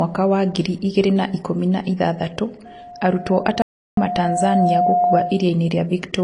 mwaka wa ngiri igĩrĩ na ikũmi na ithathatũ, Arutwo atatũ kuma Tanzania gũkua iria-inĩ rĩa Victoria